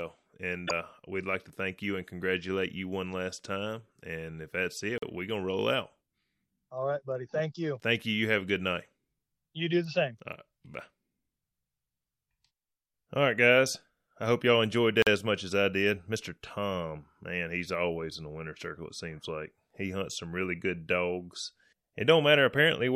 and uh, we'd like to thank you and congratulate you one last time and if that's it we're gonna roll out all right buddy thank you thank you you have a good night you do the same all right, bye all right guys I hope y'all enjoyed that as much as I did. Mr. Tom, man, he's always in the winter circle, it seems like. He hunts some really good dogs. It don't matter apparently